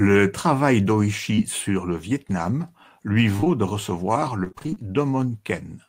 Le travail d'Ōishi sur le Vietnam lui vaut de recevoir le prix Domon Ken.